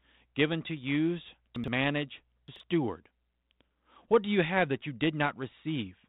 given to use, to manage, to steward. What do you have that you did not receive?